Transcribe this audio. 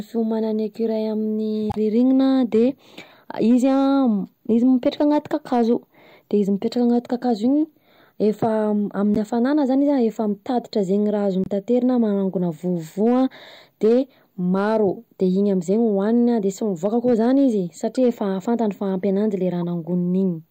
fiomanan'ny écureuils amin'ny ririnina an de, izy an, izy mipetraka anaty kakazo, de izy mipetraka anaty kakazo iny; efa, amin'ny hafanana zany izy an efa mitatitra zegny raha azo taterina managnona vovoa, de maro, de iny am'zegny hoaniny an, de sy mivoaka akao zany izy, satria efa fantany fa ampy ananjy le raha nangoniny iny.